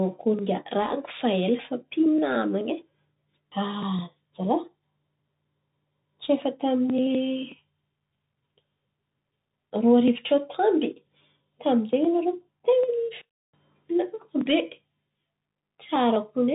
kony ngià rango fa ela fampinaman̈a e! Ajala tsy efa tamin’ny roa arivo tsôta amby tamy zen̈y anarô ten̈a ny mpinamana be tsara konay